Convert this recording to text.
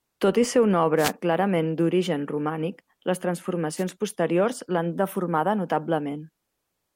Tot i ser una obra clarament d'origen romànic, les transformacions posteriors l'han deformada notablement.